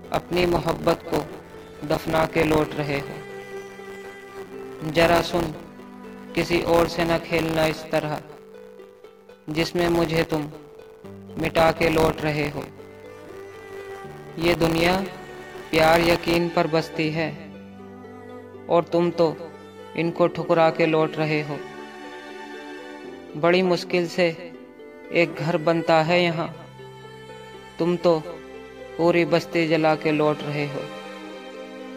अपनी मोहब्बत को दफना के लौट रहे हो जरा सुन किसी और से न खेलना इस तरह जिसमें मुझे तुम मिटा के लौट रहे हो ये दुनिया प्यार यकीन पर बसती है और तुम तो इनको ठुकरा के लौट रहे हो बड़ी मुश्किल से एक घर बनता है यहाँ तुम तो पूरी बस्ती जला के लौट रहे हो